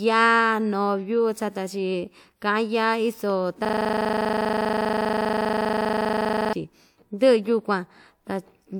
yaa noviu chata‑chi kaꞌan yaa iso ndɨꞌɨ yukuan ta